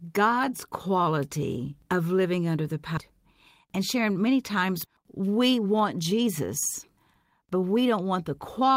God's quality of living under the power And Sharon, many times we want Jesus, but we don't want the